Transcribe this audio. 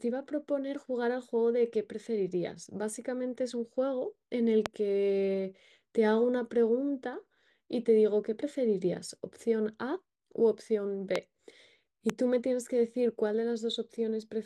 te iba a proponer jugar al juego de qué preferirías. Básicamente es un juego en el que te hago una pregunta y te digo qué preferirías, opción A u opción B. Y tú me tienes que decir cuál de las dos opciones